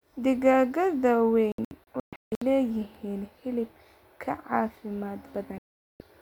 Digaagga da'da weyn waxay leeyihiin hilib ka caafimaad badan.